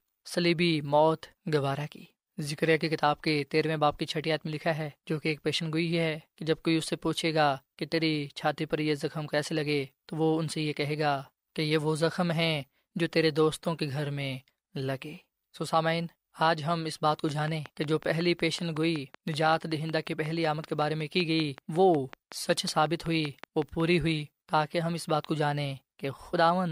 سلیبی موت گوارا کی ذکر کی کتاب کے تیرویں باپ کی چھٹیات میں لکھا ہے جو کہ ایک پیشن گوئی ہے کہ جب کوئی اس سے پوچھے گا کہ تیری چھاتی پر یہ زخم کیسے لگے تو وہ ان سے یہ کہے گا کہ یہ وہ زخم ہیں جو تیرے دوستوں کے گھر میں لگے سو سامعین آج ہم اس بات کو جانیں کہ جو پہلی پیشن گوئی نجات دہندہ کی پہلی آمد کے بارے میں کی گئی وہ سچ ثابت ہوئی وہ پوری ہوئی تاکہ ہم اس بات کو جانیں کہ خداوند